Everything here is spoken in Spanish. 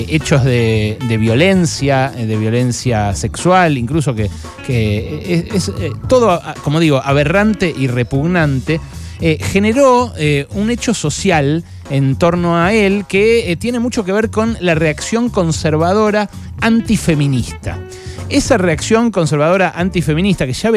hechos de, violencia, de violencia sexual, incluso que, es todo, como digo, aberrante y repugnante eh, generó eh, un hecho social en torno a él que eh, tiene mucho que ver con la reacción conservadora antifeminista. Esa reacción conservadora antifeminista que ya